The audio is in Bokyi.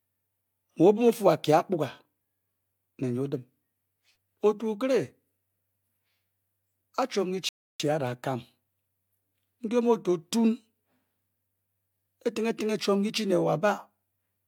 mu o-bwoo o-fu WA akyi a akpuga ne nyi o-dim otu okiri a chwom kyi-chi a ada a ekama nkyi o-mu o-chi o-tun o-ri eting tinge chwom nkyi kyi-chi o ne a-ba